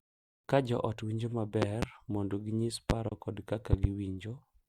Ka jo ot winjo maber mondo ginyis paro kod kaka giwinjo,